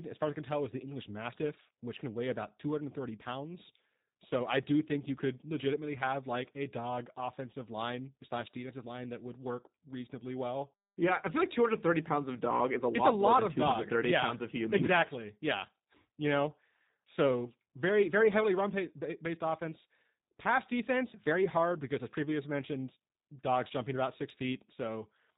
as far as I can tell, is the English Mastiff, which can weigh about 230 pounds. So I do think you could legitimately have like a dog offensive line slash defensive line that would work reasonably well. Yeah, I feel like 230 pounds of dog is a lot. It's a lot of 230 dog. Yeah, pounds of human. Exactly. Yeah, you know, so very very heavily run based offense. Pass defense very hard because as previously mentioned, dogs jumping about six feet. So